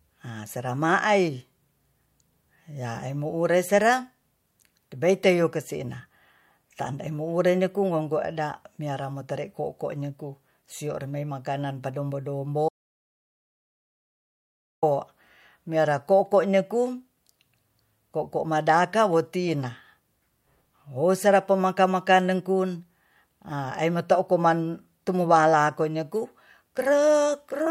a seramai ya mo ure sera beytey yu kesina tan e moure nyeku wonggo da miara motere ko'ko nyeku sio reme makanan padombo-dombo ko'ko- ko'ko madaka wetina o serapa-rapa maka nengkun a aymato kuman tumubalako nyeku kru-kru